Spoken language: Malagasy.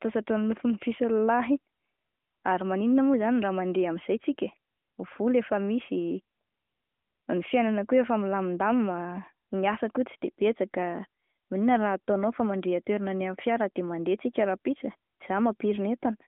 fialan-tsasatra nofinofisin'la iny, ary maninona mo zany raha mandeha amin'izay tsika eh, ny vola efa misy ny fiainana koa efa milamindamina ah, ny asa koa tsy de betsaka ah, maninona raha ataonao ny famandran-toerana amin'ny fiara de mandeha tsika rahampitso eh, zah mampirina entana.